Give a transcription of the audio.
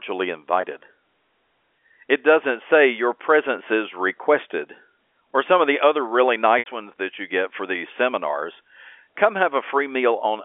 invited. It doesn't say your presence is requested or some of the other really nice ones that you get for these seminars Come have a free meal on